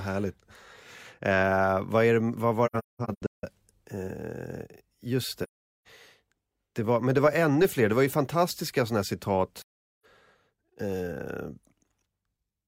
härligt. Eh, vad, är det, vad var det han hade? Eh, just det. det var, men det var ännu fler. Det var ju fantastiska sådana här citat. Eh,